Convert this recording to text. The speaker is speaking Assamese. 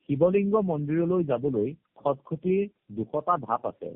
শিৱ লিংগ মন্দিৰলৈ যাবলৈ খটখটীৰ ২০০টা ঢাপ আছে৷